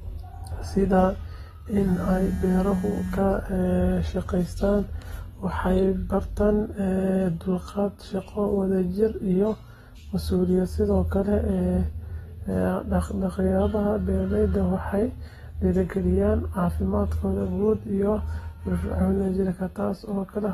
sitha in ee beerahu ee ahaqeystan waxee hortan dulqaad shaqo wadha jir mas uliyeed ee wax yabaha beered waxee dira galiyan cafimaad ku guud iyo fir firconi tas oo kala